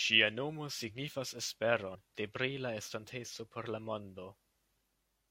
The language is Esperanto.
Ŝia nomo signifas esperon de brila estonteco por la mondo.